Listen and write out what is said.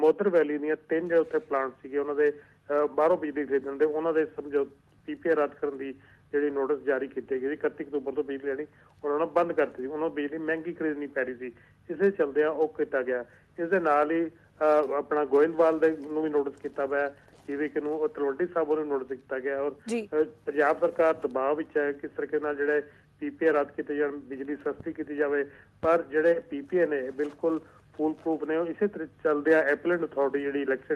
ਦਮੋਦਰ ਵੈਲੀ ਦੀਆਂ ਤਿੰਨ ਜਿਹੜੇ ਉੱਥੇ ਪਲਾਂਟ ਸੀਗੇ ਉਹਨਾਂ ਦੇ ਬਾਹਰੋਂ ਬਿਜਲੀ ਖਰੀਦਣ ਦੇ ਉਹਨਾਂ ਦੇ ਸਮਝੋ ਪੀਪੇ ਰੱਦ ਕਰਨ ਦੀ ਜਿਹੜੀ ਨੋਟਿਸ ਜਾਰੀ ਕੀਤੀ ਗਈ 31 ਅਕਤੂਬਰ ਤੋਂ ਬਿਜਲੀ ਲੈਣੀ ਉਹਨਾਂ ਨੂੰ ਬੰਦ ਕਰਤੀ ਸੀ ਉਹਨਾਂ ਨੂੰ ਬਿਜਲੀ ਮਹਿੰਗੀ ਖਰੀਦਣੀ ਪੈ ਰਹੀ ਸੀ ਇਸੇ ਆ ਉਹ ਕੀਤਾ ਗਿਆ ਇਸ ਦੇ ਨਾਲ ਹੀ ਆਪਣਾ ਗੋਇੰਦਵਾਲ ਦੇ ਨੂੰ ਵੀ ਨੋਟਿਸ ਕੀਤਾ ਹੋਇਆ ਜਿਵੇਂ ਕਿ ਨੂੰ ਤਲਵੰਡੀ ਸਾਹਿਬ ਉਹਨੂੰ ਨੋਟਿਸ ਦਿੱਤਾ ਗਿਆ ਔਰ ਪੰਜਾਬ ਸਰਕਾਰ ਦਬਾਅ ਵਿੱਚ ਹੈ ਕਿ ਤਰੀਕੇ ਨਾਲ ਜਿਹੜੇ ਪੀਪੀਏ ਰੱਦ ਕੀਤੇ ਜਾਣ ਬਿਜਲੀ ਸਸਤੀ ਕੀਤੀ ਜਾਵੇ ਪਰ ਜਿਹੜੇ ਪੀਪੀਏ ਨੇ ਬਿਲਕੁਲ ਫੂਲ ਪ੍ਰੂਫ ਨੇ ਇਸੇ ਤਰ੍ਹਾਂ ਚੱਲਦੇ ਆ ਐਪਲੈਂਟ ਅਥਾਰਟੀ ਜਿਹੜੀ ਇਲੈਕਟ੍ਰਿਸਿਟੀ